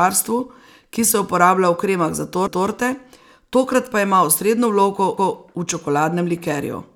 ki se uporablja v kremah za torte, tokrat pa ima osrednjo vlogo v čokoladnem likerju.